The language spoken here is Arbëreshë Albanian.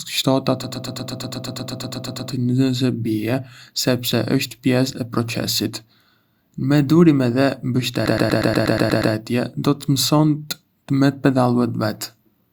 të shqetësohet nëse bie, sepse është pjesë e procesit. Me durim edhe mbështetje, do të mësonte me pedalue vetë.